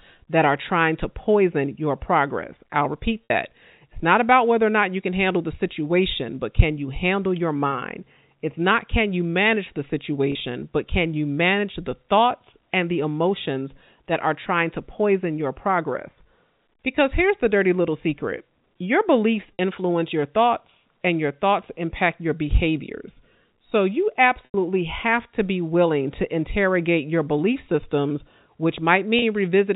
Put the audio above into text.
that are trying to poison your progress? I'll repeat that. It's not about whether or not you can handle the situation, but can you handle your mind? It's not can you manage the situation, but can you manage the thoughts and the emotions that are trying to poison your progress? Because here's the dirty little secret your beliefs influence your thoughts and your thoughts impact your behaviors. So you absolutely have to be willing to interrogate your belief systems, which might mean revisiting